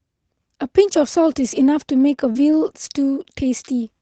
a pinch of salt is enough to make a Veal Stew tasty